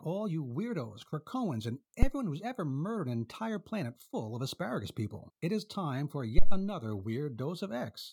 all you weirdos, Krakoans, and everyone who's ever murdered an entire planet full of asparagus people. It is time for yet another weird dose of X.